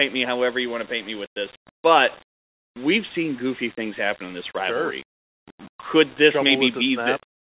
paint me however you want to paint me with this, but we've seen goofy things happen in this rivalry. Sure. Could this Trouble maybe be the, the